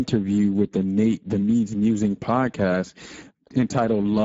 interview with the mate, the Meads Musing podcast entitled